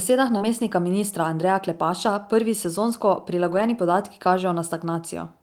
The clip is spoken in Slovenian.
besedah namestnika ministra, Andreja Klepača, prvi sezonsko prilagojeni podatki kažejo na stagnacijo.